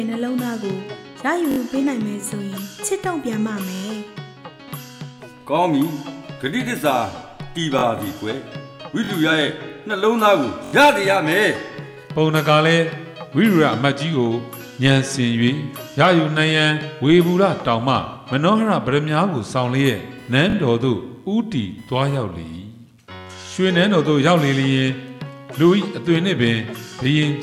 ဲ့နှလုံးသားကိုရယူပေးနိုင်မယ်ဆိုရင်ချစ်တုံ့ပြန်ပါမယ်ကောင်းပြီဂတိတစ္စာတီးပါပြီကွယ်ဝိဒူရရဲ့နှလုံးသားကိုရစေရမယ်ပုံနကလည်းဝိရူရအမတ်ကြီးကိုညံစင်၍ရယူနိုင်ရန်ဝေဘူးရတောင်မှမနောဟရဗရမ ्या ကိုဆောင်လျက်နန်းတော်သို့ဥတီသွားရောက်လေ။ရွှေနန်းတော်သို့ရောက်လေလျင်လူဤအသွင်နှင့်ပင်ဘရင်